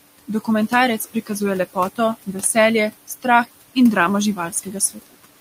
Dokumentarec prikazuje lepoto, veselje, strah in dramo živalskega sveta.